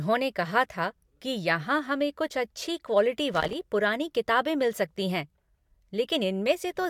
उन्होंने कहा था कि यहां हमें कुछ अच्छी क्वालिटी वाली पुरानी किताबें मिल सकती हैं, लेकिन इनमें से तो